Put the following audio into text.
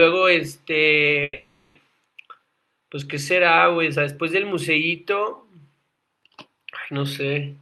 luego, este, pues, ¿qué será, güey? O sea, después del museíto, ay, no sé,